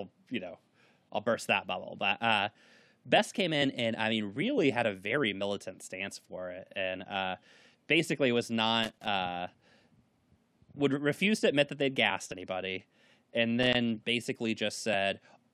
you know, I'll burst that bubble. But uh, Best came in and I mean, really had a very militant stance for it, and uh, basically was not uh, would refuse to admit that they'd gassed anybody and then basically just said,